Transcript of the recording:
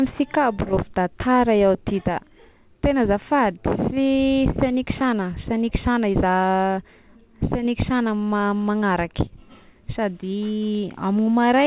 amy sika aby rô fa da tara iaho ty da tegna azafady sy siagniko sana siagniko sana iza siagniko sana ma-manaraky, sady amo maray,